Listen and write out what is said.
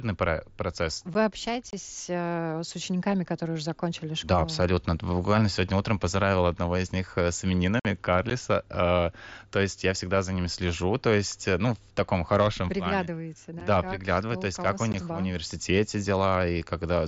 про процесс. Вы общаетесь э, с учениками, которые уже закончили школу? Да, абсолютно. Буквально сегодня утром поздравил одного из них э, с именинами, Карлиса. Э, то есть я всегда за ними слежу. То есть, э, ну, в таком хорошем Приглядываете, плане. да? Да, приглядываю. То есть как судьба? у них в университете дела, и когда